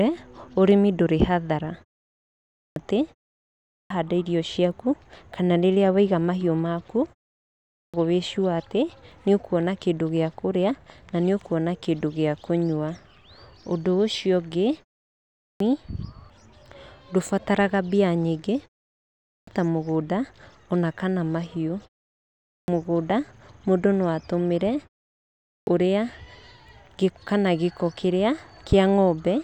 ũrĩmi ndũrĩ hathara. atĩ, wahanda irio ciaku kana rĩrĩa waiga mahiũ maku, wĩ sure atĩ, nĩ ũkuona kĩndũ gĩa kũrĩa, na nĩ ũkuona kĩndũ gĩa kũnyua. Ũndũ ũcio ũngĩ, ndũbataraga mbia nyingĩ mũgũnda ona kana mahiũ. mũgũnda mũndũ no atũmĩre ũrĩa, kana gĩko kĩrĩa kĩa ng'ombe